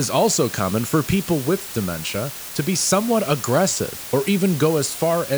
is also common for people with dementia to be somewhat aggressive or even go as far as